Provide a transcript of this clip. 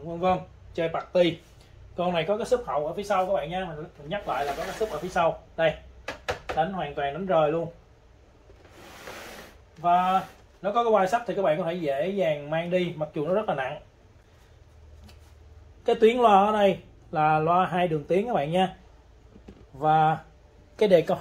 vân vân chơi party con này có cái súp hậu ở phía sau các bạn nha mình nhắc lại là có cái súp ở phía sau đây đánh hoàn toàn đánh rời luôn và nó có cái quai sắt thì các bạn có thể dễ dàng mang đi mặc dù nó rất là nặng cái tuyến loa ở đây là loa hai đường tiếng các bạn nha và cái đề